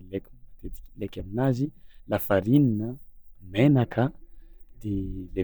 ilaiko matetiky ilaiky aminazy: lafirinina, menaka de